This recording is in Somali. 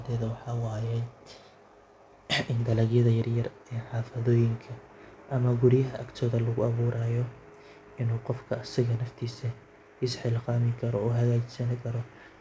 dhaxdeeda waxa waye in dalagyada yaryar ee xafadooyinka ama guriyaha agtoda lugu abuurayo inu qofka asaga naftiis is xil qami karoo oo uu hagajini sani karo